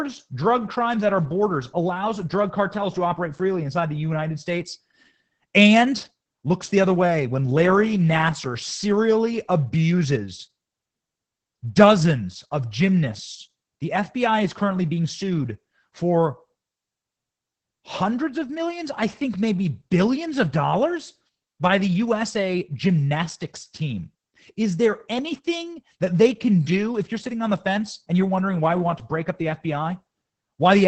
drug crimes at our borders, allows drug cartels to operate freely inside the United States, and looks the other way when Larry Nassar serially abuses dozens of gymnasts. The FBI is currently being sued for hundreds of millions, I think maybe billions of dollars by the USA gymnastics team. Is there anything that they can do if you're sitting on the fence and you're wondering why we want to break up the FBI? Why the